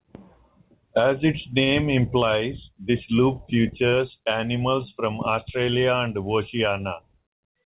As its name implies, this loop features animals from Australia and Oceania.